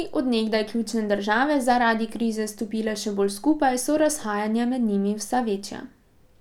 od nekdaj ključne države zaradi krize stopile še bolj skupaj, so razhajanja med njimi vse večja.